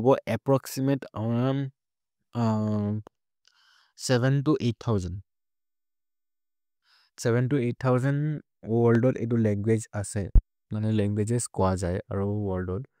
अबो approximate अवनम् seven to eight thousand seven to eight thousand. वो world वर्द् एतु लन्गुअगे असे ननि लन्गुअगेस् क्व जये अरो वोर्ल्द् वर्द्